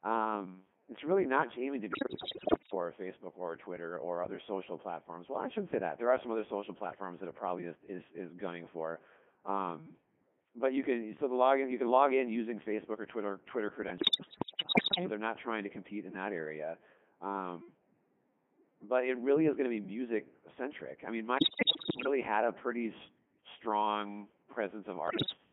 Um, it's really not aiming to be a replacement for Facebook or Twitter or other social platforms. Well, I shouldn't say that. There are some other social platforms that it probably is is, is gunning for. Um, but you can so the login you can log in using Facebook or Twitter Twitter credentials. Um, okay. So they're not trying to compete in that area. Um, but it really is going to be music centric. I mean, MySpace really had a pretty s- strong presence of artists